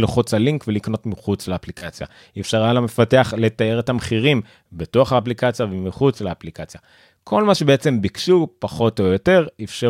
ללחוץ על לינק ולקנות מחוץ לאפליקציה. אפשר היה למפתח לתאר את המחירים בתוך האפליקציה ומחוץ לאפליקציה. כל מה שבעצם ביקשו, פחות או יותר,